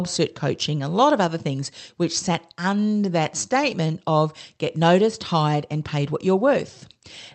search coaching, a lot of other things which sat under that statement of get noticed, hired, and paid what you're worth.